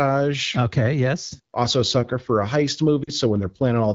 montage. Okay, yes. Also a sucker for a heist movie, so when they're planning all